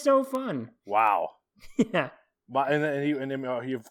so fun. Wow. yeah. But and, and, he and uh, he of